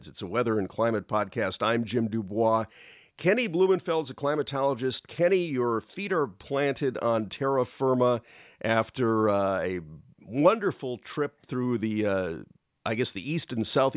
It's a weather and climate podcast. I'm Jim du Bois. Kenny Blumenfeld's a climatologist. Kenny, your feet are planted on terra firma after uh, a wonderful trip through the, uh, I guess, the east and southeast